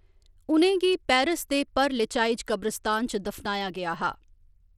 उ'नें गी पेरिस दे पर लेचाइज़ क़ब्रिस्तान च दफनाया गेआ हा।